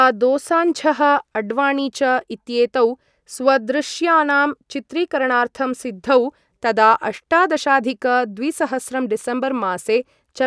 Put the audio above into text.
दोसान्झः, अड्वाणी च इत्येतौ स्वदृश्याणां चित्रीकरणार्थं सिद्धौ, तदा अष्टादशाधिक द्विसहस्रं डिसेम्बर् मासे